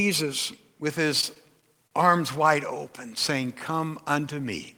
Jesus with his arms wide open, saying, Come unto me.